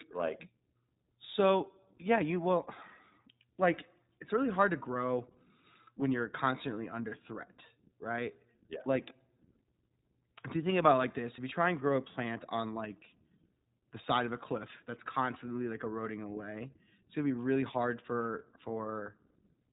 like so yeah you will like it's really hard to grow when you're constantly under threat right yeah like if you think about like this if you try and grow a plant on like the side of a cliff that's constantly like eroding away it's going to be really hard for for